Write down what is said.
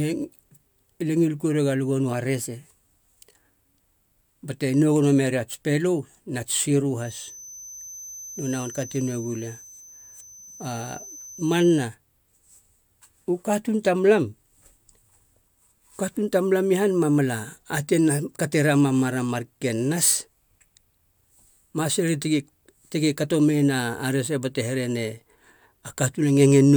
alie ngil korueg alie go nou a rese bate nou gono meri ats pelö nats siro has, nonei a manka te nou gulia. manana, u katuun tamlam u katuun tamlam i han ma mala atein nas katera mamana marken nas. Ma atei sileri tigi tigi kato meien a rese bate here ne a katuun e ngengen